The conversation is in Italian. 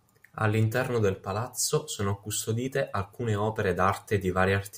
All'interno del palazzo sono custodite alcune opere d'arte di vari